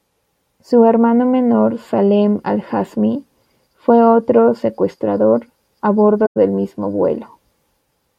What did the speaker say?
Su hermano menor, Salem al-Hazmi, fue otro secuestrador a bordo del mismo vuelo.